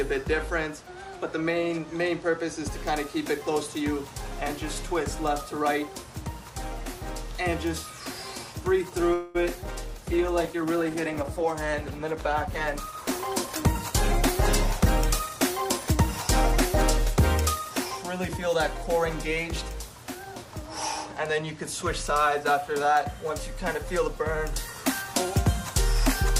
a bit different but the main main purpose is to kind of keep it close to you and just twist left to right and just breathe through it feel like you're really hitting a forehand and then a backhand feel that core engaged. And then you can switch sides after that once you kind of feel the burn.